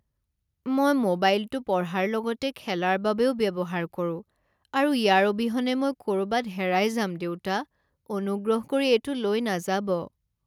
মই মোবাইলটো পঢ়াৰ লগতে খেলাৰ বাবেও ব্যৱহাৰ কৰো আৰু ইয়াৰ অবিহনে মই ক'ৰবাত হেৰাই যাম দেউতা। অনুগ্ৰহ কৰি এইটো লৈ নাযাব।